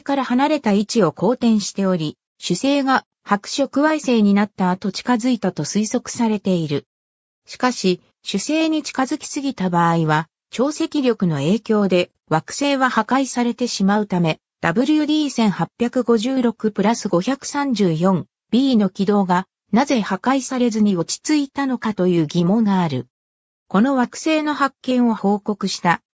から離れた位置を公転しており、主星が白色矮星になった後近づいたと推測されている。しかし、主星に近づきすぎた場合は、潮積力の影響で惑星は破壊されてしまうため、WD1856 プラス 534B の軌道がなぜ破壊されずに落ち着いたのかという疑問がある。この惑星の発見を報告した